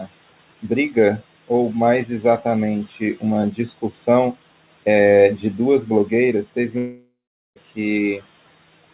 briga, ou mais exatamente, uma discussão eh, de duas blogueiras. Teve que